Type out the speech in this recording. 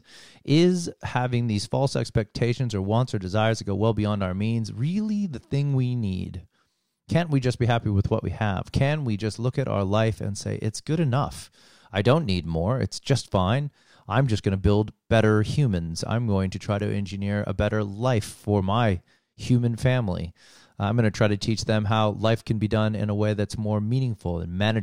Is having these false expectations or wants or desires that go well beyond our means really the thing we need? Can't we just be happy with what we have? Can we just look at our life and say it's good enough? I don't need more. It's just fine. I'm just going to build better humans. I'm going to try to engineer a better life for my human family. Uh, I'm going to try to teach them how life can be done in a way that's more meaningful and